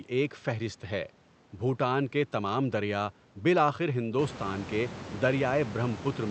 ایک فہرست ہے، بھوٹان کے تمام دریا بالآخر ہندوستان کے دریائے برہم پتر